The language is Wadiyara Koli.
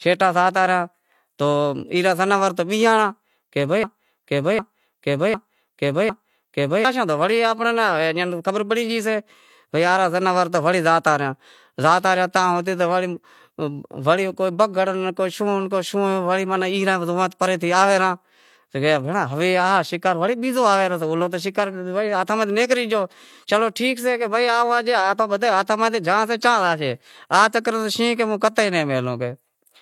شیٹا زاتا رہیا تو بیزا زانور تو بینہانڑا کہ بھائی زاشان تو ایئاں ناں وڑی خبر پڑی گئیشے۔ بھئی آڑا زناور تو وڑی زتا رہیا۔ زاتا رہیا تو وڑی کو بگھڑ کو شوں کو شوں وڑی ای آوے رہاں۔ ہوے تو بھینڑاں شیکار بیزو آوے رہ یو، او شیکار تو ہاتھاں ماں نیکری گیو۔ چلو ٹھیک سئے ای موں رے ہاتھاں ما زاشے تو چاں زاشے۔ آ چکر شینہں کئے ہوں قطعی ناں میلہوں۔